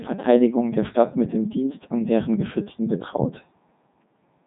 Verteidigung der Stadt mit dem Dienst an deren Geschützen betraut.